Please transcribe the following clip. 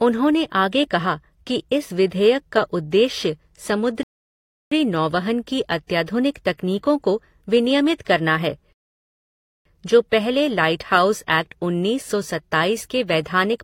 उन्होंने आगे कहा कि इस विधेयक का उद्देश्य समुद्री नौवहन की अत्याधुनिक तकनीकों को विनियमित करना है जो पहले लाइटहाउस एक्ट उन्नीस सौ सत्ताईस के वैधानिक